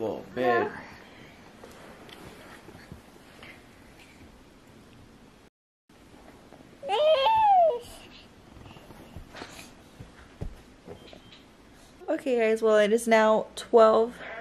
man. Okay guys, well it is now